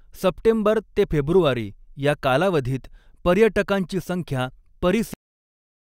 September ते फेब्रुवारी या कालावधीत पर्यटकांची संख्या परीसीमा